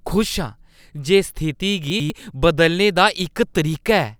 खुश आं जे स्थिति गी बदलने दा इक तरीका है ।